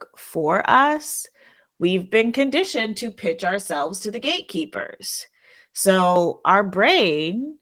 for us we've been conditioned to pitch ourselves to the gatekeepers so our brain